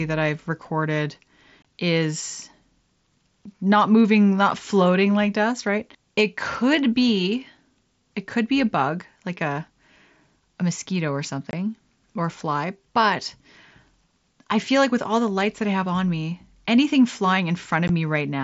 that I've recorded is not moving, not floating like dust, right? It could be, it could be a bug, like a, a mosquito or something, or a fly, but I feel like with all the lights that I have on me, anything flying in front of me right